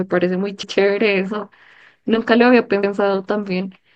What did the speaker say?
parece muy chévere eso. Nunca lo había pensado también.